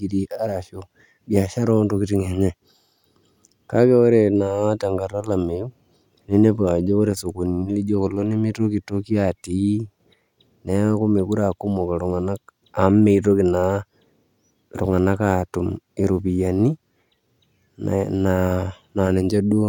enaa